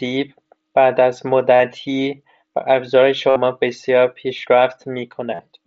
بعد از مدتی ابزار شما بسیار پیشرفت میکند